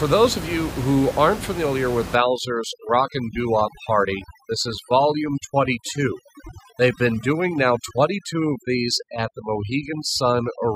those of you who aren't familiar with Bowzer's Rock and Doo-Wop Party, this is volume 22. They've been doing now 22 of these at the Mohegan Sun